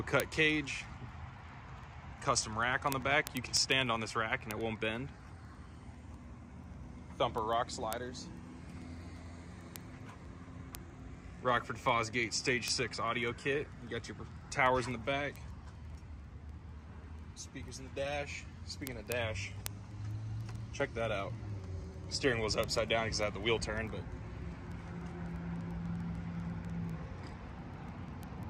cut cage, custom rack on the back. You can stand on this rack and it won't bend. Thumper rock sliders. Rockford Fosgate Stage 6 audio kit. You got your towers in the back. Speakers in the dash. Speaking of dash, check that out. Steering wheel's upside down because I had the wheel turned. but